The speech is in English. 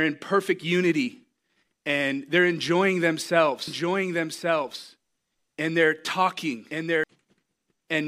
in perfect unity, and they're enjoying themselves, and they're talking, and